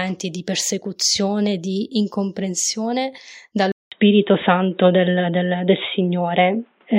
momenti di persecuzione, di incomprensione dallo Spirito Santo del, del, del Signore.